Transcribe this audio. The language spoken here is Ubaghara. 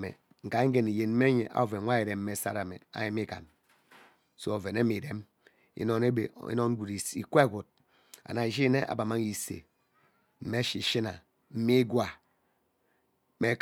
ngee, ngene iyemye nye oven we ari irem mme sara ireme igham so ovenewe irem inoine ebe inoin gweed isee ee ikwa egwood and eiyine aba isee mme shi shina me igwaa mee